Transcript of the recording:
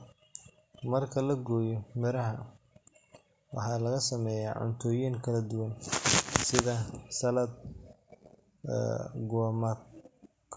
Marka la gooyo miraha, waxaa laga sameeyaa cuntooyin kala duwan sida salad, guacamole,